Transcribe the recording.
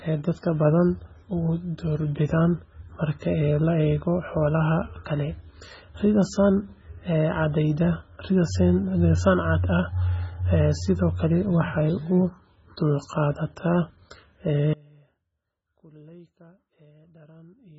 ee dadka udor bidan, ridha waxee sithokale ee u dulqadatha